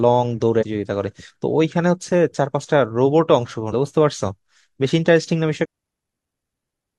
long দৌড়ের প্রতিযোগিতা করে তো ওইখানে হচ্ছে চার পাঁচটা রোবটও অংশগ্রহণ বুঝতে পারছো বেশ ইন্টারেস্টিং না বিষয়টা